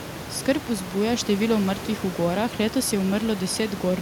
Skrb vzbuja število mrtvih v gorah, letos je umrlo deset